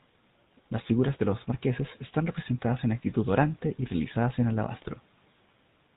Las figuras de los marqueses están representadas en actitud orante y realizadas en alabastro.